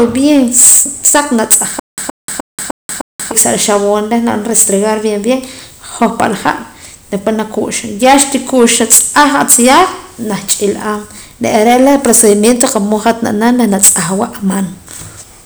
bien saq natz'ajaam koon sa axapoon na b'anan restregar bien bien hojpa' la ha' ya xtiku'xa sa tz'aj atziyaaq nach'iil a re' re' la procedimiento hat na naam reh na tz'ajwa pan apaat.